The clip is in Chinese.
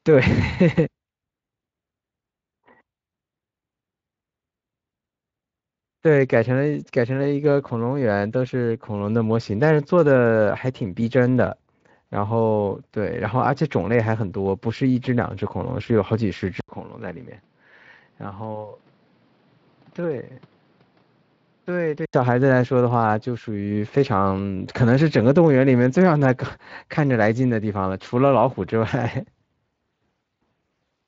对 对，改成了改成了一个恐龙园，都是恐龙的模型，但是做的还挺逼真的。然后对，然后而且种类还很多，不是一只两只恐龙，是有好几十只恐龙在里面。然后对，对对，小孩子来说的话，就属于非常可能是整个动物园里面最让他看看着来劲的地方了，除了老虎之外。